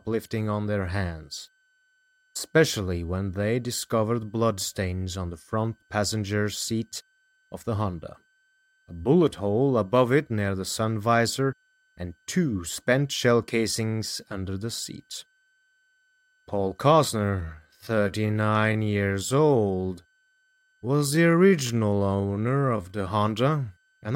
shoplifting on their hands, especially when they discovered bloodstains on the front passenger seat of the Honda, a bullet hole above it near the sun visor, and two spent shell casings under the seat. Paul Cosner, 39 years old, was the original owner of the Honda and